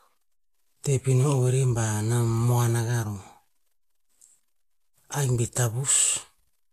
tepi no vari va na moa na ga roh, ahik bi tavus